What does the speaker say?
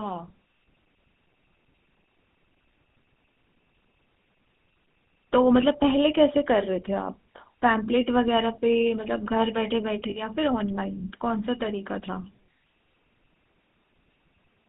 तो मतलब पहले कैसे कर रहे थे आप पैम्पलेट वगैरह पे मतलब घर बैठे बैठे या फिर ऑनलाइन कौन सा तरीका था